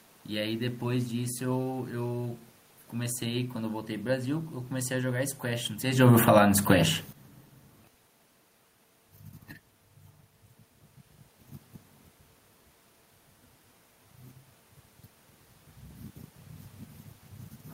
E aí depois disso eu, eu comecei, quando eu voltei pro Brasil, eu comecei a jogar squash. Não sei se já ouviu falar no squash.